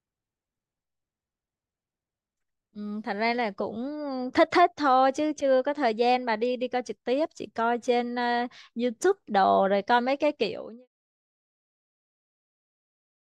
Ừ, thật ra là cũng thích thích thôi chứ chưa có thời gian mà đi đi coi trực tiếp chỉ coi trên ờ, YouTube đồ rồi coi mấy cái kiểu như là mấy cái đoạn ờ, cắt ngắn ngắn ngắn